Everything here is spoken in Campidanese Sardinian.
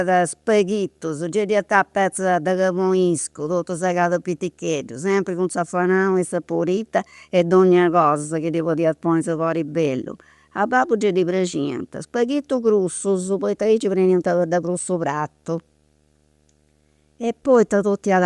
spaghittus gei ddi ghettat petza de caboniscu totu segat a piticheddu sempri cun zafanau e saporita e donnia cosa chi ddi podiat poniri sabori bellu. A babbu gei ddi praxiant, spaghittus grussus poita aicci preniant de prus su pratu. E poi ita totu iat